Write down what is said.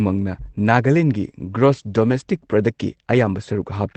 ꯎꯃꯪꯅ ꯅꯥꯒꯥꯂꯦꯟꯒꯤ gross domestic ꯄ꯭ꯔꯗꯛꯀꯤ ꯑꯌꯥꯝꯕ ꯁꯔꯨꯛ ꯍꯥꯞꯄꯤ꯫